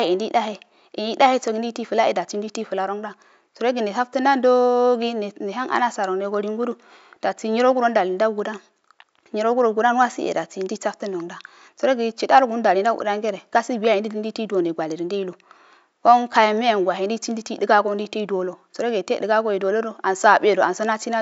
e ndai dahesogi ndeito fla e dasi ndei toi flaro ndang sərogi nesaftən nadogi nehamg amousa rongneɗo lingudu dasi nywogu ndali e ndaugədani nyirogugədan iwasi e dasi andeisaftən nongidang sərogi chiedarogu ndalli e ndau dədangere gasugu yahe ndeidimi ndeito duwone gwaledu ndeilu wang karyan miyayen guwahe ndeisi ndeito dəgogo nedetoi duwallo sərogi yeto e dəgago yeduwolodo anso aɓedu ambo nasi